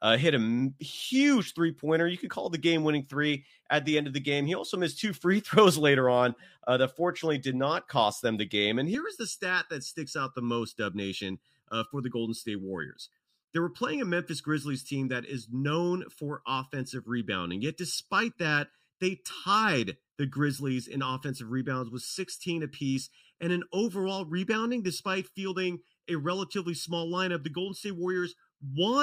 uh, hit a m- huge three pointer. You could call the game winning three at the end of the game. He also missed two free throws later on uh, that fortunately did not cost them the game. And here is the stat that sticks out the most, Dub Nation, uh, for the Golden State Warriors. They were playing a Memphis Grizzlies team that is known for offensive rebounding. Yet, despite that, they tied the Grizzlies in offensive rebounds with 16 apiece and an overall rebounding, despite fielding a relatively small lineup. The Golden State Warriors won